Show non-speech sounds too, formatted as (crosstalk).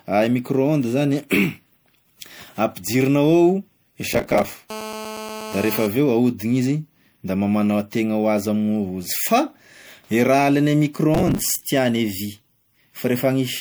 A e micro onde zany (noise) ampidirinao ao e sakafo da rehefa aveo ahodin'izy da mamana tena hoazy amign'ao avao izy, fa e raha halagne micro onde sy tiàny e vy, fa rehefa hagnisy-